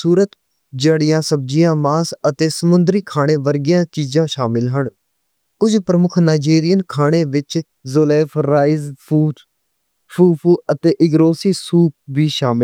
خوبصورت جڑیاں، سبزیاں، ماس اتے سمندری کھانے ورگیاں چیزاں شامل ہن۔ کجھ پرموکھ نائجیریا کھانے وچ زولاف رائس، فوفو اتے اگوسی سوپ وی شامل